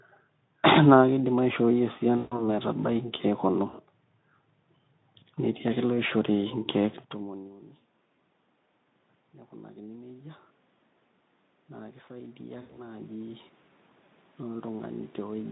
naa kiidim aishooi esiana ometabaiki nkeek onom, netii ake iloishori nkeek tomon iuni nikunakini neija naa kisaidia naaji naa oltung'ani tewueji